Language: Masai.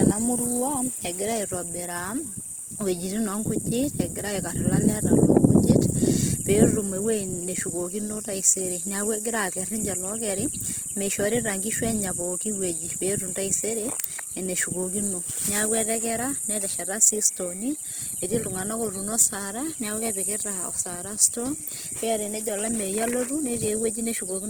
tenamurua, egira aitobiraa iwuejiting' onkujit ,egira aikarr ilaleta lo nkujit, petum ewueji neshukokino taisere. Neeku egira akerr ninche lookeri, mishorita inkishu enya pooki wueji, peetum taisere eneshukokino. Neeku etekera netesheta si stooni, etii ililtung'anak otuuno osara, neeku kepikita osara stoo, pe tenejo olameyu alotu, netii ewueji neshukokino